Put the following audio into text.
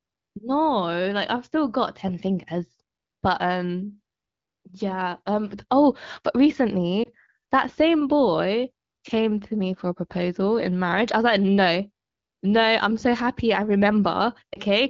no, like I've still got 10 fingers. But um yeah, um but- oh, but recently that same boy came to me for a proposal in marriage. I was like, "No. No, I'm so happy I remember, okay?